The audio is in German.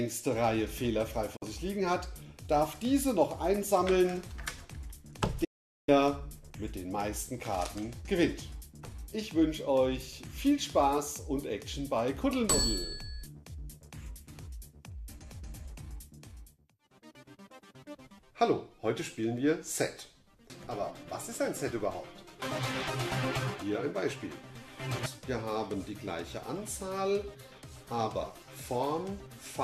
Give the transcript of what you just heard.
längste Reihe fehlerfrei vor sich liegen hat, darf diese noch einsammeln. Spieler mit den meisten Karten gewinnt. Ich wünsche euch viel Spaß und Action bei Kuddelmuddel. Hallo, heute spielen wir Set. Aber was ist ein Set überhaupt? Hier ein Beispiel. Wir haben die gleiche Anzahl, aber Form,